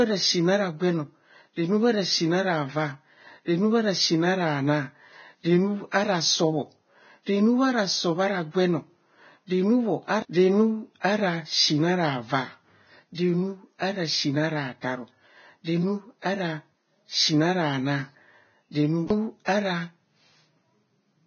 ara siin ara vaa. renub ara siin ara tas. renu ara siin ara naa. ranu rs vaa.